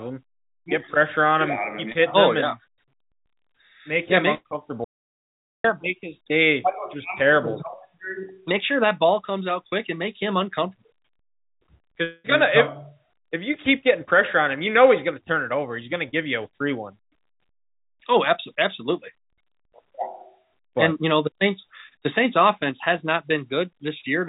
him, get pressure on him, him keep yeah. hitting oh, him, yeah. make yeah, him make, uncomfortable, that, make his day just terrible. Make sure that ball comes out quick and make him uncomfortable. Because gonna if if you keep getting pressure on him, you know he's gonna turn it over. He's gonna give you a free one. Oh, absolutely, absolutely. But, and you know the Saints, the Saints offense has not been good this year to